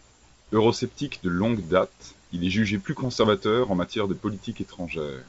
Eurosceptique de longue date, il est jugé plus conservateur en matière de politique étrangère.